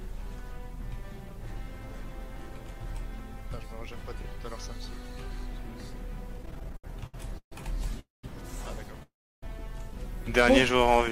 Ah, je me rejette pas tout à l'heure, ça me Ah, d'accord. Dernier oh joueur en